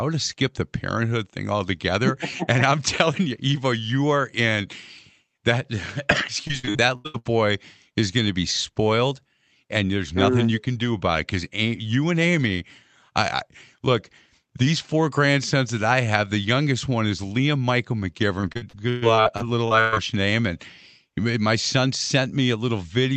would have skipped the parenthood thing altogether. and I'm telling you, Ebo, you are in that, excuse me, that little boy is going to be spoiled. And there's nothing mm-hmm. you can do about it because you and Amy I, I look these four grandsons that I have, the youngest one is Liam Michael McGivern, good good a little Irish name, and my son sent me a little video